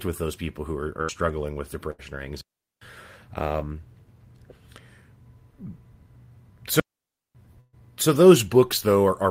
with those people who are, are struggling with depression or anxiety. Um, so, so those books though are, are